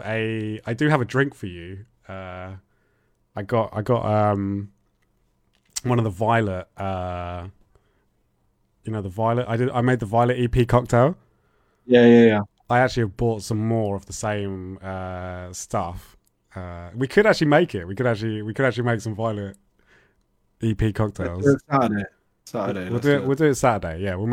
a I do have a drink for you. Uh, I got I got um one of the violet. Uh, you know the violet. I did. I made the violet EP cocktail. Yeah, yeah, yeah. I actually have bought some more of the same uh, stuff. Uh, we could actually make it. We could actually we could actually make some violet EP cocktails. Saturday. Saturday. We'll do it, We'll do it Saturday. Yeah, we'll